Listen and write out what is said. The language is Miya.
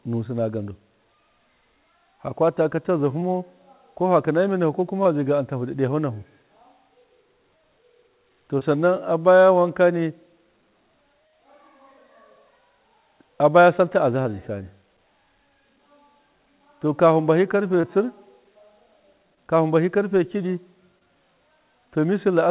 buwufin na gandu ha katuka tuzuhumau ko fakina mir nuhu ko fazui amtahu ndi daya hu nuhu to sanna abaya wankani abaya suita azahar jikani to kafin bahi mistin